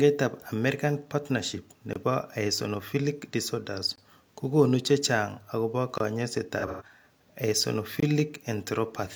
American Partnership nebo Eosinophilic Disorders ko konu chechang' akobo kanyoisetab Eosinophilic enteropathy.